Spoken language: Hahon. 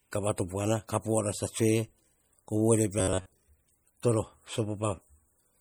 ka va to puana, ka porasa tsue ko vore peara toro so po pa